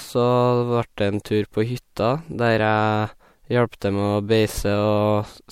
så vart det en tur på hytta, der jeg hjalp til med å beise og s